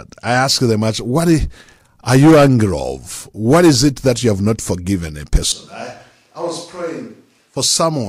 I ask them, what are you angry of? What is it that you have not forgiven a person? I, I was praying for someone,